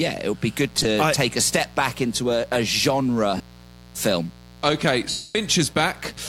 yeah, it would be good to I, take a step back into a, a, genre film. Okay, so Finch is back.